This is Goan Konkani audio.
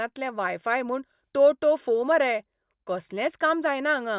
वायफाय म्हूण टोटोफो मरे. कसलेंच काम जायना हांगां.